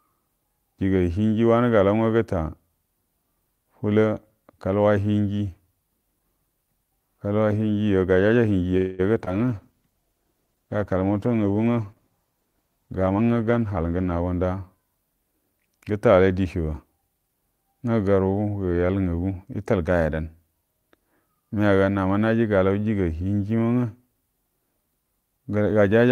jiga hinji wanə galau nga gəta fulo kalwa hinji kalwa hinji jo gajaja hinji jo gəta nga yakal mota ngagu nga gama nga gane hal ngə nago nda gətalar dishi ba nga garu gə yal ngagu gitaakin dishiba nga garu gə yal ngagu ita gayadanə mega nama naji galau jiga hinji manga gajaja